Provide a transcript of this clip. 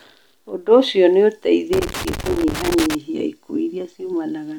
Ũndũ ũcio nĩ ũteithĩtie kũnyihanyihia ikuũ iria ciumanaga